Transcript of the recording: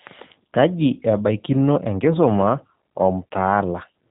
Kaji ebaikino enkisuma omtaala.